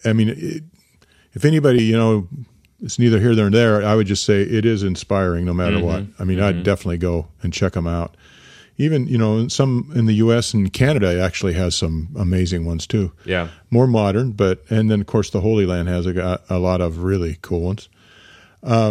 I mean, it, if anybody, you know, it's neither here nor there. I would just say it is inspiring, no matter mm-hmm. what. I mean, mm-hmm. I'd definitely go and check them out even you know some in the U.S. and Canada actually has some amazing ones too. Yeah, more modern, but and then of course the Holy Land has a, a lot of really cool ones. Um,